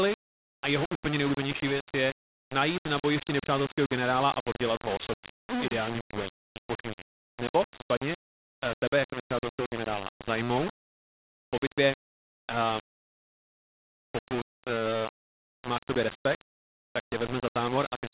A jeho úplně nejoblíbenější věc je najít na bojišti nepřátelského generála a oddělat ho osobně, mm-hmm. ideálně v duelu. To zbožňuje nejvíc. Nebo případně eh, tebe jako nepřátelského generála zajmout a po bitvě, eh, pokud má k tobě respekt, tak tě vezme za támor a ty si